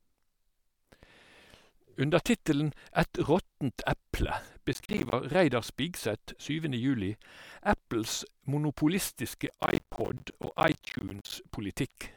Under tittelen "Et råttent eple" beskriver Reidar Spigseth 7. juli Apples monopolistiske iPod- og iTunes-politikk.